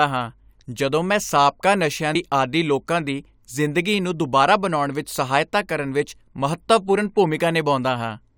ਹਾਂ ਜਦੋਂ ਮੈਂ ਸਾਬਕਾ ਨਸ਼ਿਆਂ ਦੇ ਆਦੀ ਲੋਕਾਂ ਦੀ ਜ਼ਿੰਦਗੀ ਨੂੰ ਦੁਬਾਰਾ ਬਣਾਉਣ ਵਿੱਚ ਸਹਾਇਤਾ ਕਰਨ ਵਿੱਚ ਮਹੱਤਵਪੂਰਨ ਭੂਮਿਕਾ ਨਿਭਾਉਂਦਾ ਹਾਂ।